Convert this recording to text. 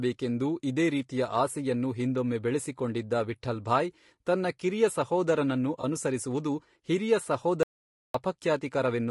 ಮಾಡಬೇಕೆಂದು ಇದೇ ರೀತಿಯ ಆಸೆಯನ್ನು ಹಿಂದೊಮ್ಮೆ ಬೆಳೆಸಿಕೊಂಡಿದ್ದ ವಿಠ್ಠಲ್ ಭಾಯ್, ತನ್ನ ಕಿರಿಯ ಸಹೋದರನನ್ನು ಅನುಸರಿಸುವುದು ಹಿರಿಯ ಸಹೋದರನಿಗೆ ಅಪಖ್ಯಾತಿಕರವೆನ್ನುತ್ತಾ